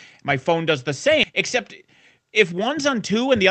My phone does the same, except if one's on two and the